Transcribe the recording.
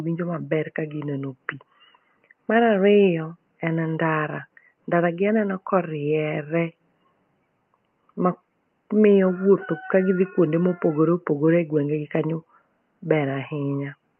winjo maber ka gieno pii. Mar ariyo, en ndara, ndara gi aneno koriere ma miyo wuotho ka gidhi kwonde mopogore opogore e gwenge gi kanyo ber ahinya